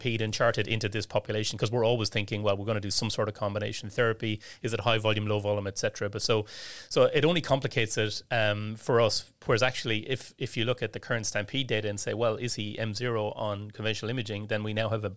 and CHAARTED into this population? Because we're always thinking, well, we're going to do some sort of combination therapy. Is it high volume, low volume, etc. But so, so it only complicates it um, for us. Whereas actually, if if you look at the current Stampede data and say, well, is he M0 on conventional imaging? Then we now have a